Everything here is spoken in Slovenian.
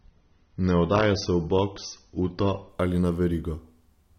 Ne oddaja se v boks, uto ali na verigo.